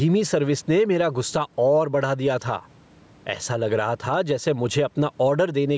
धीमी सर्विस ने मेरा गुस्सा और बढ़ा दिया था। ऐसा लग रहा था जैसे मुझे अपना ऑर्डर देने